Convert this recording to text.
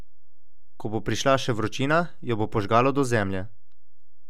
Ko bo prišla še vročina, jo bo požgalo do zemlje.